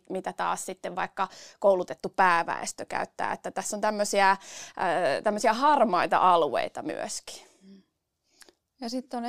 mitä taas sitten vaikka koulutettu pääväestö käyttää. Että tässä on tämmöisiä, äh, tämmöisiä harmaita alueita myöskin. Ja sitten on